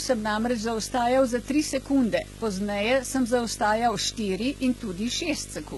sem namreč zaostajal za tri sekunde, pozneje sem zaostajal štiri in tudi šest